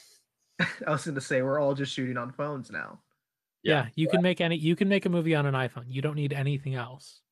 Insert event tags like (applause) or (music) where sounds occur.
(laughs) I was going to say we're all just shooting on phones now. Yeah, yeah you yeah. can make any you can make a movie on an iPhone. You don't need anything else